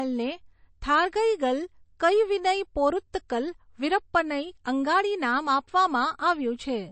પહેલને થારગઈગલ કઇવિનઈ પોરુત્તકલ વિરપ્પનઈ અંગાડી નામ આપવામાં આવ્યું છે.